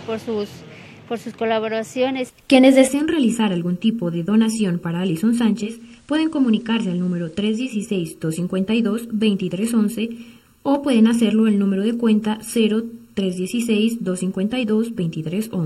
por sus por sus colaboraciones. Quienes deseen realizar algún tipo de donación para Alison Sánchez pueden comunicarse al número 316-252-2311 o pueden hacerlo al número de cuenta 0316 252 2311.